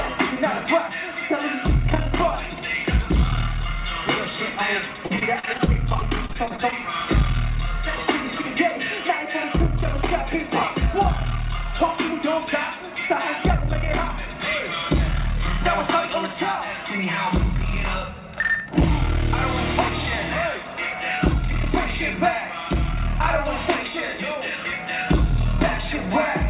rock. Tell them to just come rock. Real shit, I ain't nigga, I ain't shit. Fuck bitch, summer, summer. That shit is shit again. 922, jealous, got hip hop. What? Talk to me, don't stop. Stop, let's go, make it hot. That was tight on the top. Give me how we beat it up. I don't want fuck shit. Hey. Take back. I don't want to say shit. That shit right.